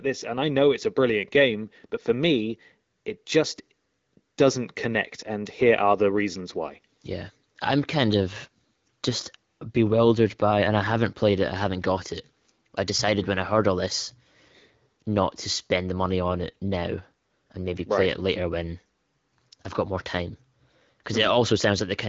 this and I know it's a brilliant game, but for me, it just doesn't connect, and here are the reasons why. Yeah. I'm kind of just bewildered by, and I haven't played it, I haven't got it. I decided when I heard all this not to spend the money on it now and maybe play right. it later when I've got more time. Because mm. it mm-hmm. also sounds like the kind